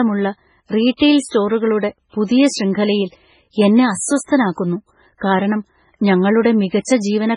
retail സ്റ്റോറുകളുടെ പുതിയ ശൃംഖലയിൽ എന്നെ അസ്വസ്ഥനാക്കുന്നു ,കാരണം ഞങ്ങളുടെ മികച്ച ജീവനക്കാർ